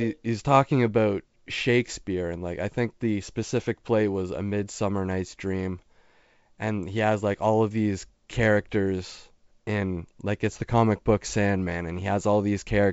he, he's talking about Shakespeare and like I think the specific play was A Midsummer Night's Dream and he has like all of these characters in like it's the comic book Sandman and he has all these characters